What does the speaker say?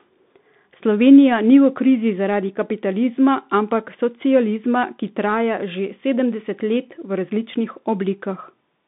Slovenija ni v krizi zaradi kapitalizma, ampak socializma, ki traja že sedemdeset let v različnih oblikah.